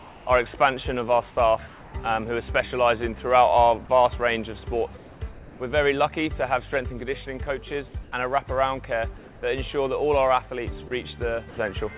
our expansion of our staff um, who are specialising throughout our vast range of sports we're very lucky to have strength and conditioning coaches and a wraparound care that ensure that all our athletes reach their potential.